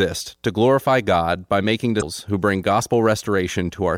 exist to glorify God by making disciples who bring gospel restoration to our